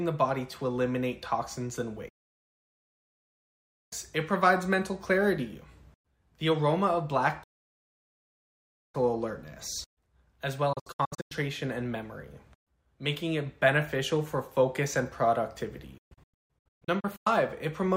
the body to eliminate toxins and six, it provides mental clarity. The aroma of black mental alertness, as well as concentration and memory, making it beneficial for focus and productivity. Number five, it promotes